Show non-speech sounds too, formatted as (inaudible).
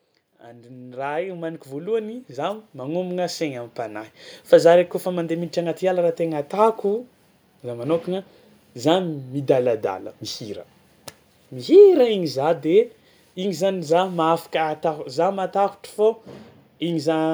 andrin- raha io homaniko voalohany za magnomagna saigna amam-panahy fa za ndraiky kaofa mandeha miditra anaty ala raha tegna atako za manôkagna za midaladala mihira mihira igny za de igny zany za mahafaka ataho- za matahotro fô (noise) igny za